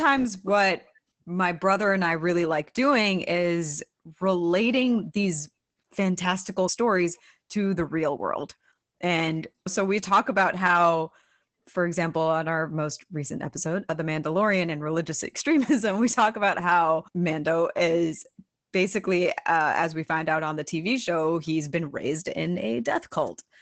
times what my brother and I really like doing is relating these fantastical stories to the real world. And so we talk about how for example, on our most recent episode of The Mandalorian and religious extremism, we talk about how Mando is basically, uh, as we find out on the TV show, he's been raised in a death cult.